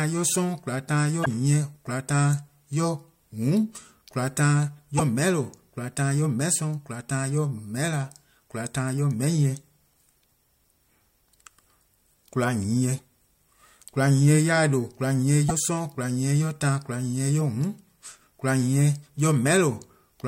'yor 'sororn', :kwlaa taan 'yor nyieh, :kwlaa taan 'yor :mm', :kwlaa taan 'yor :meheh'lo:, :kwlaa taan 'yor :meheh' 'sorn, :kwlaa taan 'yor :meheh'na, :kwlaa taan 'yor :meheh' nyieh :kwlaa nyieh, :kwlaa nyieh 'yor-eh :due', :kwlaa nyieh 'yor 'sororn', :kwlaa nyieh 'yor taan, :kwlaa nyieh 'yor :mm', :kwlaa nyieh 'yor :meheh'lo.